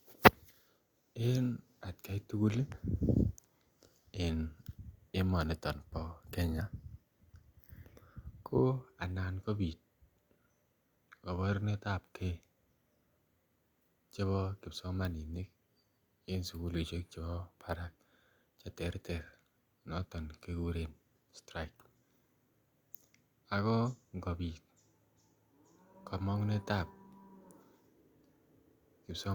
En atkai tugul en emoninyon bo Kenya , anapkobit kabarunetabke en sugulisiek kab barak noton kikuren strike .ago ngobit kamang'unets.